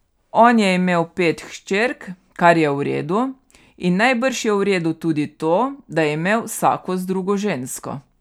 On je imel pet hčerk, kar je v redu, in najbrž je v redu tudi to, da je imel vsako z drugo žensko.